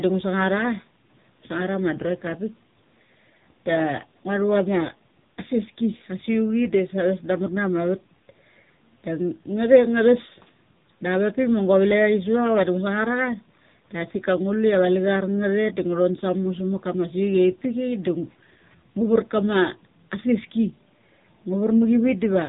ngu sangar acha, sangar anga ama duraika apik. ngua thu chama a seski a seuchi da save stamar na chama vat. Da nga thet ia nga thes. da avapik ma gua valeachi suvtha cha vadi ngu sangar acha da sik a ngu lu ia ava lachar nga thet da nga thon sa muk sa mak kama si uchi avaik pik chai do ngu var kama aseski. Ngu var ma chi vit diva